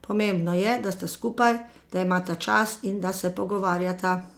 Pomembno je, da sta skupaj, da imata čas in da se pogovarjata.